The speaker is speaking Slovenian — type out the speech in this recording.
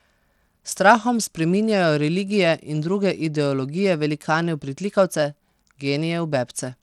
S strahom spreminjajo religije in druge ideologije velikane v pritlikavce, genije v bebce.